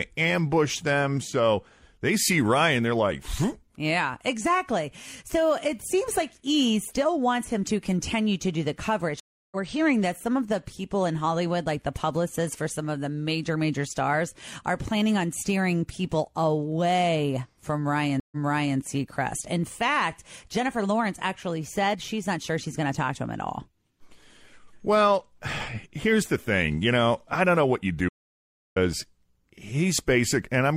to ambush them. So they see Ryan, they're like, Phew. Yeah, exactly. So it seems like E still wants him to continue to do the coverage, we're hearing that some of the people in Hollywood, like the publicists for some of the major, major stars, are planning on steering people away from Ryan Seacrest. In fact, Jennifer Lawrence actually said she's not sure she's going to talk to him at all. Well, here's the thing. You know, I don't know what you do because he's basic, and I'm